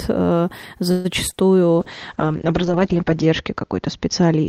э, зачастую э, образовательной поддержки какой-то специалистам,